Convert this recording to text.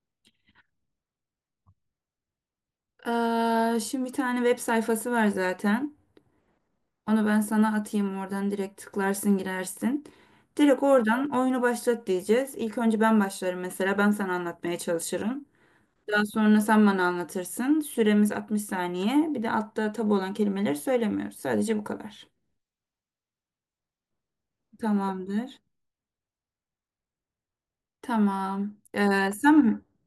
Ee, şimdi bir tane web sayfası var zaten. Onu ben sana atayım oradan direkt tıklarsın girersin. Direkt oradan oyunu başlat diyeceğiz. İlk önce ben başlarım mesela. Ben sana anlatmaya çalışırım. Daha sonra sen bana anlatırsın. Süremiz 60 saniye. Bir de altta tabu olan kelimeleri söylemiyoruz. Sadece bu kadar. Tamamdır. Tamam. Ee, sen mi?